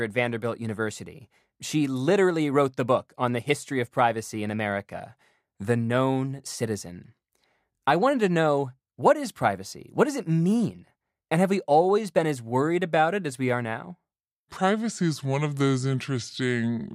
at Vanderbilt University. She literally wrote the book on the history of privacy in America The Known Citizen. I wanted to know what is privacy? What does it mean? And have we always been as worried about it as we are now? Privacy is one of those interesting